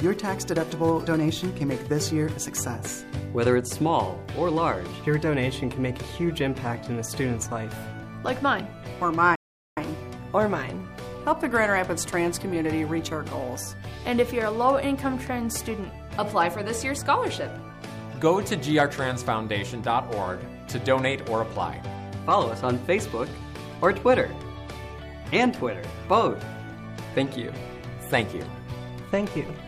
Your tax-deductible donation can make this year a success. Whether it's small or large, your donation can make a huge impact in a student's life. Like mine. Or mine. Or mine. Help the Grand Rapids trans community reach our goals. And if you're a low-income trans student, apply for this year's scholarship. Go to grtransfoundation.org to donate or apply. Follow us on Facebook or Twitter. And Twitter, both. Thank you. Thank you. Thank you.